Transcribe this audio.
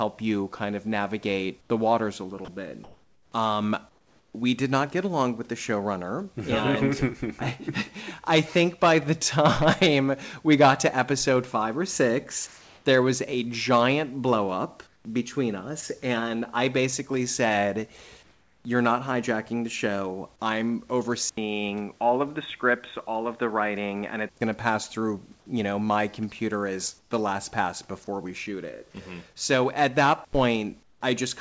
help you kind of navigate the waters a little bit. Um, we did not get along with the showrunner. Mm-hmm. And I, I, think by the time we got to episode five or six, there was a giant blowup between us. And I basically said, You're not hijacking the show. I'm overseeing all of the scripts, all of the writing, and it's going to pass through, you know, my computer as the last pass before we shoot it. Mm-hmm. So at that point, I just